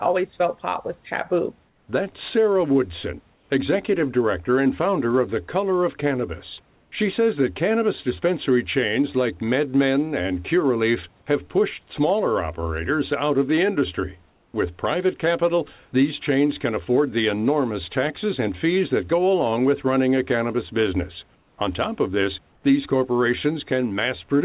always felt pot was taboo that's sarah woodson executive director and founder of The Color of Cannabis. She says that cannabis dispensary chains like MedMen and Curaleaf have pushed smaller operators out of the industry. With private capital, these chains can afford the enormous taxes and fees that go along with running a cannabis business. On top of this, these corporations can mass produce